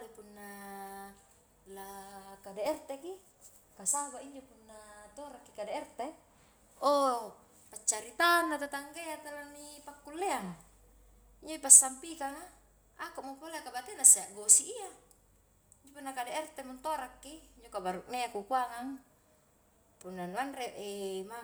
punna la-la kdrt ki, nasaba injo punna na toraki kdrt paccaritanna tetannggayya tala ni pakkulleang, injo passiampikanga, akomo pole ka batena isse a'gosip iya, injo punna kdrt mo antoraki, injo ka baru'nea kukuangang, punna nu anre maka